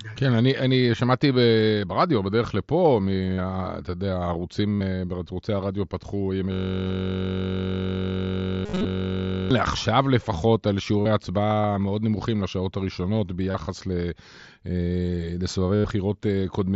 לדעתי. כן, אני, אני שמעתי ברדיו, בדרך לפה, מה, אתה יודע, הערוצים, אה, ערוצי הרדיו פתחו ימי לעכשיו לפחות, על שיעורי הצבעה מאוד נמוכים לשעות הראשונות ביחס ל... אה, לסבבי בחירות אה, קודמים.